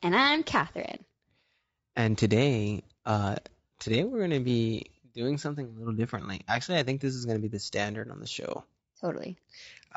And I'm Catherine. And today, uh, today we're going to be doing something a little differently. Actually, I think this is going to be the standard on the show. Totally.